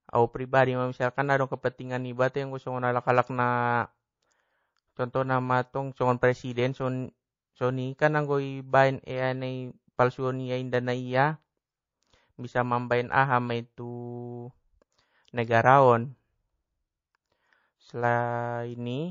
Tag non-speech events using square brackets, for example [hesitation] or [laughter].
au pribadi ma misalkan na dong kepentingan niba te anggo songon alak alak na, contohna mantong songon presiden son- soni kan anggo ibaen ai nai ipalsuon ia inda na ia, bisa mambaen aha mei tu [hesitation] negaraon. Selain ni